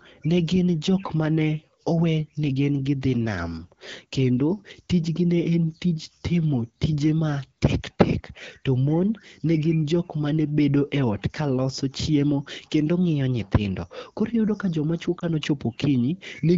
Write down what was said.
ne gin jok mane owe ni gin gidhi name. Kendo, tijgi ne en tij timo tije ma tek tek, to mon ne gin jok mane bedo e ot ka loso chiemo kendo ng'iyo nyithindo. Koriyudo ka joma chuo kanochopo okinyi, ne